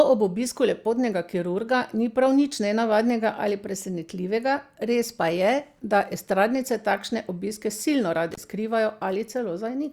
ob obisku lepotnega kirurga ni prav nič nenavadnega ali presenetljivega, res pa je, da estradnice takšne obiske silno rade skrivajo ali celo